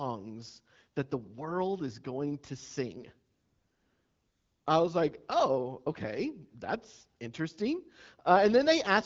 songs that the world is going to sing. I was like, oh, okay, that's interesting. Uh, and then they asked